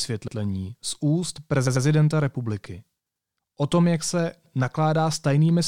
vysvětlení z úst prezidenta republiky o tom, jak se nakládá s tajnými